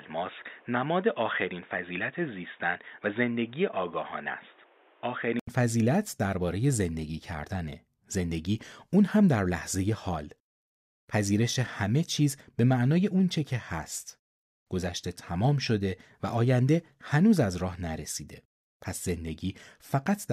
الماس نماد آخرین فضیلت زیستن و زندگی آگاهان است. آخرین فضیلت درباره زندگی کردنه. زندگی اون هم در لحظه حال پذیرش همه چیز به معنای اونچه که هست. گذشته تمام شده و آینده هنوز از راه نرسیده. پس زندگی فقط